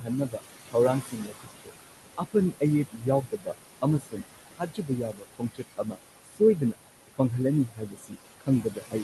ꯍꯟꯊꯍꯟꯅꯕ ꯊꯧꯔꯥꯡꯁꯤꯡ ꯂꯧꯈꯠꯈ꯭ꯔꯦ, ꯑꯄꯟ-ꯑꯌꯦꯠ ꯌꯥꯎꯗꯕ ꯑꯃꯁꯨꯡ ꯊꯥꯖꯕ ꯌꯥꯕ ꯈꯣꯡꯆꯠ ꯑꯃ ꯁꯣꯏꯗꯅ ꯐꯪꯍꯜꯂꯅꯤ ꯍꯥꯏꯕꯁꯤ ꯈꯪꯕꯗ ꯑꯩ